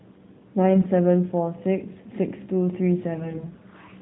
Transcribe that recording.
nine seven four six six two three seven